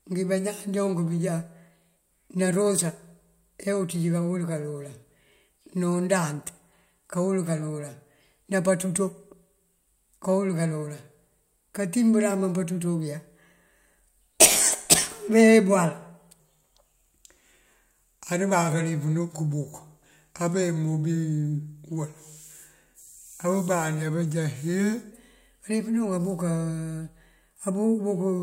naloŋ kapënan kankarëta canteen. Yunkaa umbe kënëm nuwíţadan, ubus kawíţadan kënëm tee